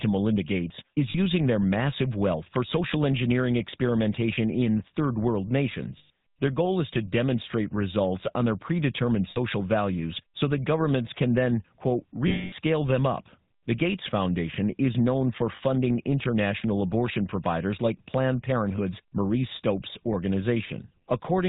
to Melinda Gates, is using their massive wealth for social engineering experimentation in third world nations. Their goal is to demonstrate results on their predetermined social values so that governments can then, quote, really scale them up. The Gates Foundation is known for funding international abortion providers like Planned Parenthood's Marie Stopes organization. According